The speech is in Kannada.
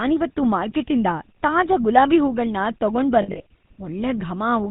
ನಾನಿವತ್ತು ಮಾರ್ಕೆಟ್ಟಿಂದ ತಾಜಾ ಗುಲಾಬಿ ಹೂಗಳ್ನ ತಗೊಂಡ್ಬಂದೆ.. ಒಳ್ಳೆ ಘಮ